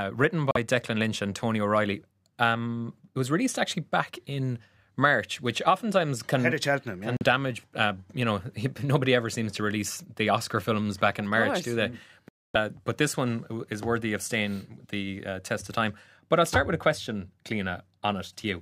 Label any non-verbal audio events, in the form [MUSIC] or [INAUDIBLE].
Uh, written by Declan Lynch and Tony O'Reilly. Um, it was released actually back in March, which oftentimes can Cheltenham, yeah. can damage. Uh, you know, [LAUGHS] nobody ever seems to release the Oscar films back in March, do they? uh, but this one is worthy of staying the uh, test of time. But I'll start with a question, Cliona, on it to you.